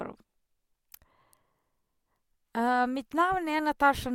Mitt navn er Natasa